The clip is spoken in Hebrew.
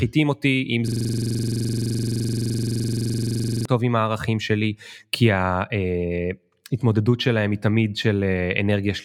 אותי, אם טוב עם הערכים שלי, כי ה, אה, ההתמודדות שלהם היא תמיד של אה, אנרגיה